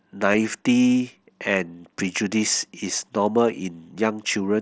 naivety and prejudice is normal in young children